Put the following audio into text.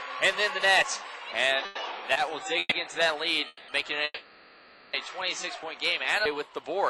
and then the net. And that will dig into that lead, making it a 26 point game. Adams with the board.